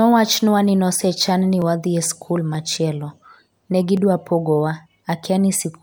nowachnwa ni nosechan ni wadhi e sikul machielo, ne gi dwa pogowa, akia ni sikul